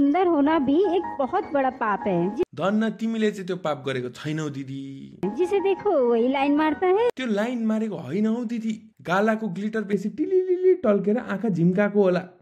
सुन्दर होना भी एक बहुत बडा पाप है धन्न तिमीले चाहिँ त्यो पाप गरेको छैनौ दिदी जिसे देखो वही लाइन मार्ता है त्यो लाइन मारेको होइन हौ दिदी गालाको ग्लिटर बेसी टिलिलिली टल्केर आँखा झिम्काको होला